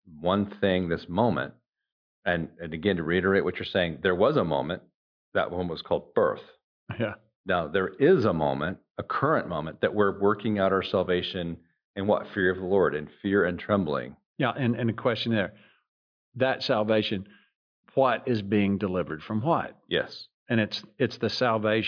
one thing, this moment? And, and again, to reiterate what you're saying, there was a moment that one was called birth. Yeah. Now, there is a moment, a current moment, that we're working out our salvation in what fear of the Lord, in fear and trembling. Yeah. And, and a question there that salvation, what is being delivered from what? Yes. And it's, it's the salvation